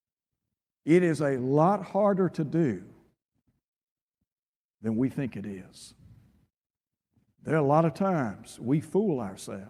It is a lot harder to do than we think it is. There are a lot of times we fool ourselves.